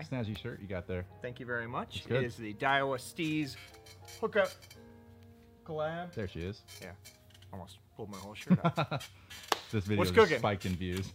Snazzy shirt you got there. Thank you very much. It is the Daiwa Steez Hookup collab. There she is. Yeah, almost pulled my whole shirt out. this video what's cooking? spiked in views.